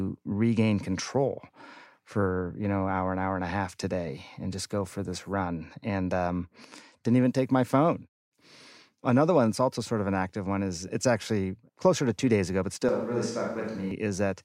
regain control for, you know, hour, an hour and a half today and just go for this run. And um, didn't even take my phone. Another one that's also sort of an active one is it's actually closer to two days ago, but still really stuck with me is that